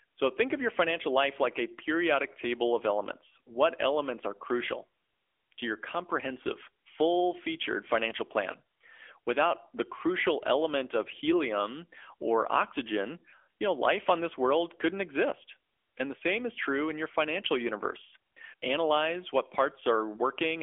So, think of your financial life like a periodic table of elements. What elements are crucial to your comprehensive, full featured financial plan? without the crucial element of helium or oxygen, you know, life on this world couldn't exist. And the same is true in your financial universe. Analyze what parts are working